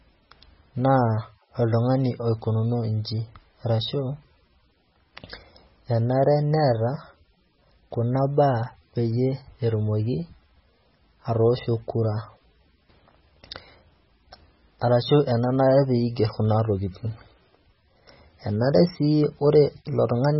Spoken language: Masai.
naa oltung'ani oikununo inji, arashu enare neeta Kuna baa peyii etumoki atoosho kura arashu enanare peyiee eigerr Kuna tokiting' enare sii ore ilo tung'ani